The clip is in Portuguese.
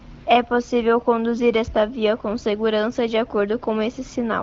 É possível conduzir esta via com segurança de acordo com esse sinal.